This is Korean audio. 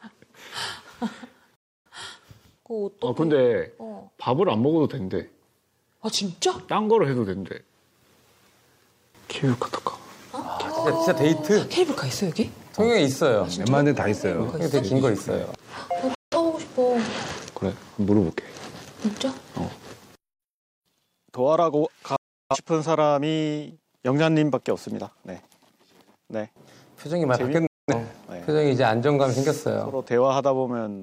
그 어떻게? 아 근데 어. 밥을 안 먹어도 된대. 아 진짜? 딴 거를 해도 된대. 케이블카 탈까? 아, 아, 진짜 데이트? 케이블카 있어 여기? 통영에 있어요. 아, 웬만한 데다 있어요. 되게 긴 거 있어요. 어, 나또 타보고 싶어. 그래, 물어볼게. 진짜? 어. 도하라고 가보고 싶은 사람이 영자님밖에 없습니다. 네. 네. 표정이 많이 바뀌었네요. 네, 네. 표정이 이제 안정감이 생겼어요. 서로 대화하다 보면